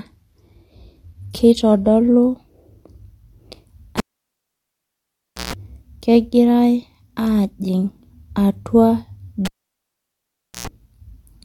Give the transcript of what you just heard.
kitodolu kegirai ajing' atua